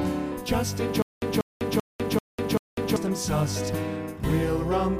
Just enjoy system sussed. We'll run